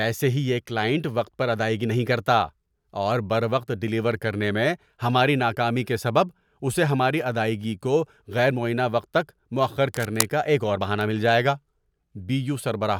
ویسے ہی یہ کلائنٹ وقت پر ادائیگی نہیں کرتا اور بروقت ڈیلیور کرنے میں ہماری ناکامی کے سبب اسے ہماری ادائیگی کو غیر معینہ وقت تک مؤخر کرنے کا ایک اور بہانہ مل جائے گا۔ (بی یو سربراہ)